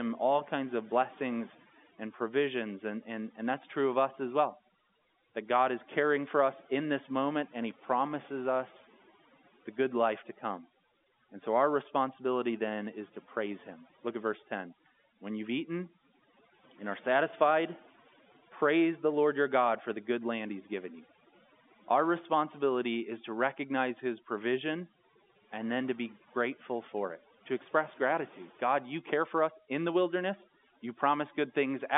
them all kinds of blessings and provisions. And, and, and that's true of us as well. That God is caring for us in this moment and He promises us the good life to come. And so our responsibility then is to praise Him. Look at verse 10. When you've eaten and are satisfied, praise the Lord your God for the good land He's given you. Our responsibility is to recognize His provision and then to be grateful for it, to express gratitude. God, you care for us in the wilderness. You promise good things